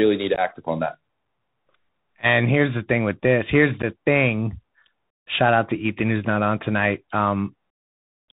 really need to act upon that. And here's the thing with this. Here's the thing. Shout out to Ethan who's not on tonight. Um,